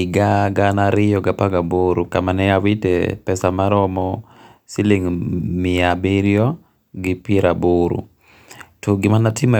higa gana riyo gi apar gi aboro kamane awite e pesa maromo siling' mia abirio gi pieraboro, to gimane atimo e